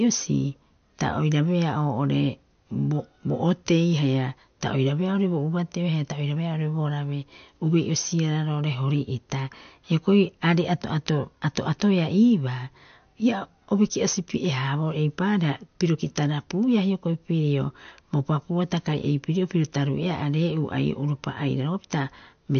Ubei'osii ta oirabeea oo'ore bo- bo otei haia ta oirabeea oo'ore bo ubate'o haia ta oirabeea oo'ore bo rabe ubei'osiiara roo'ore Hori'ita. Hioko'i aarei ato'ato- ato'atoea iibaa, ia o biki'asipi'ehaabaa eipaareha piro kitarapuuia hioko'i pirio bo papuata kai eipiri'oo piro taruu'eea aree'uu ai'o uropa- ai'o uropa pita,